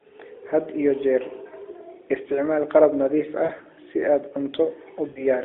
Had iyo jeer isticmaal qalab nadiif ah si aad cunto u diyaariso.